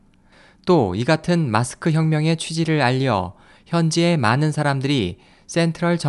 또 이 같은 마스크 혁명의 취지를 알려 현지의 많은 사람들이 센트럴